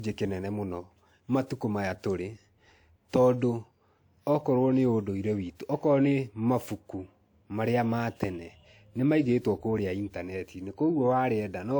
kĩnene mũno matũkũ maya tũrĩ, tondũ okorwo nĩ ũndũire witũ, okorwo nĩ mabũkũ marĩa ma tene nĩmaigĩtwo kũrĩa intaneti-inĩ. Kogũo warĩenda